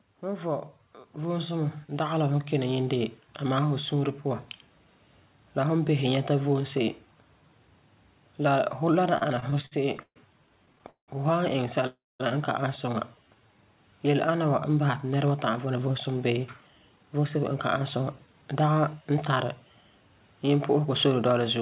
Fum n vɔi vomsumɔ dagi la fum n kini Yinɛ deon amaa fu suure puan la fum n bisɛ nyɛta vom se'em. La, la n ni ana fu se'em fu san tum sɛla n ka ani suŋa. Yele-ana wa n ni basɛ ti nɛra wan ta'am vɔna vomsumɔ bii vom n ka ani suŋa. Dagi fum n tari Yimpu'usegɔ sore dɔla